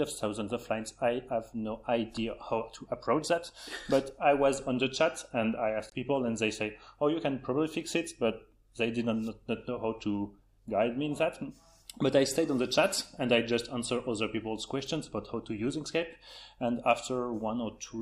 of thousands of lines. I have no idea how to approach that. But I was on the chat and I asked people and they say, oh, you can probably fix it, but they did not, not know how to guide me in that. But I stayed on the chat and I just answer other people's questions about how to use Inkscape. And after one or two